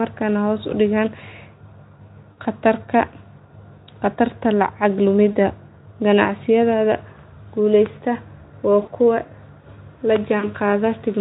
islamarkaana hoos dhigaan khatarta lacag lumidda. Ganacsiyada guuleysta waa kuwa la jaanqaada